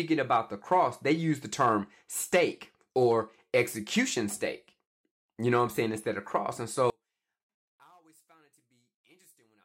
about the cross, they use the term stake or execution stake. You know what I'm saying? Instead of cross. And so I always found it to be interesting when I